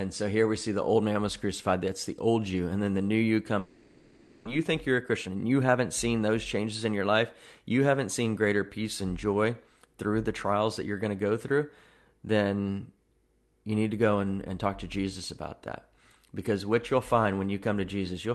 And so here we see the old man was crucified. That's the old you. And then the new you comes you think you're a Christian and you haven't seen those changes in your life, you haven't seen greater peace and joy through the trials that you're going to go through, then you need to go and, and talk to Jesus about that. Because what you'll find when you come to Jesus, you'll